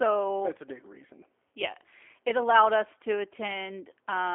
that's a big reason. Yeah it allowed us to attend